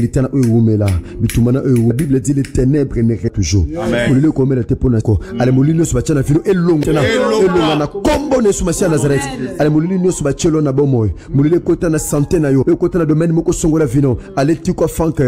stérilité wana oyo ewumela bituma na oyo ewumela la bible dit les ténèbres ne régneront toujours molelo ekoomela te tepo na seko mm. ale molili nyonso batya na vino elongwa maintenant elongwa na kombo na yesu masi ya nazaret ale molili nyonso batya elo na bomoi molili ekota na santé na yo oyo na domaine moko songola vino ale tikwa fanke